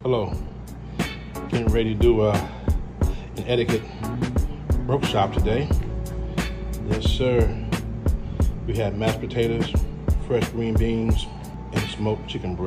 Hello. Getting ready to do uh, an etiquette workshop today. Yes, sir. We have mashed potatoes, fresh green beans, and smoked chicken